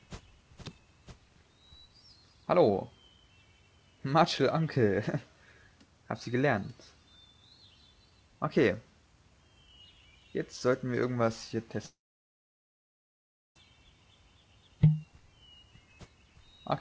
Hallo. Matschel, Ankel. Hab sie gelernt. Okay. Jetzt sollten wir irgendwas hier testen.